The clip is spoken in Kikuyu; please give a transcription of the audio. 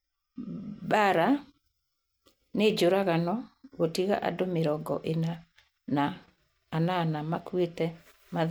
Mbaara nĩ njũragano gũtiga andũ mĩrongo ina na inana makuĩte